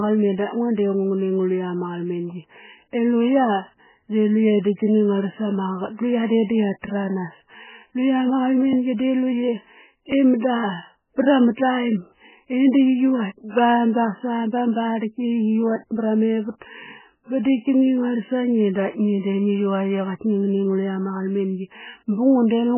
qalmin dap ngua de ngungning luya ma qalmingi i luya de luye diip ki ngingarl sama qaqat da luya de da qia tranas. Luya ma qalmingi de luye, man da pra ma taim i da qiqi vaitk ba, ba qasa ba ma barlki i qiqi vaitk ba diip ki ngingarl sa ngi da ngi de ngi yivaitk i qaitk ngi ngning luqa ma qalmingi. Ba ngua de